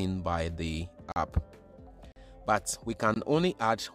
seen by the app but we can only add